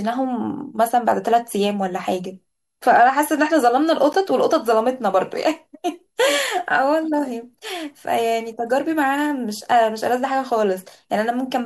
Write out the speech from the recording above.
مشيناهم مثلا بعد ثلاث ايام ولا حاجه فانا حاسه ان احنا ظلمنا القطط والقطط ظلمتنا برضو اه والله فيعني تجاربي معاها مش آه مش ألذ حاجه خالص يعني انا ممكن